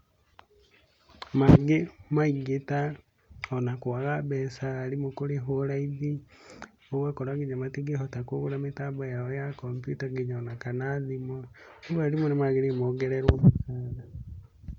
maingĩ ta ona kwaga mbeca rĩmwe kũrĩhwo raithi ũgakora nginya matingĩhota kũgũra mĩtambo ya intaneti ta kompyuta ona nginya kana thimũ nĩguo aarimũ nĩ magĩrĩire mongererwo mũcaara.